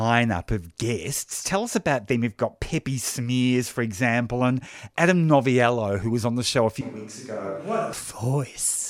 lineup of guests. Tell us about them. You've got Peppy Smears, for example, and Adam Noviello, who was on the show a few weeks ago. What a voice!